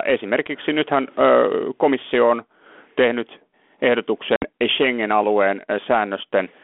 esimerkiksi nythän komissio on tehnyt ehdotuksen Schengen-alueen säännösten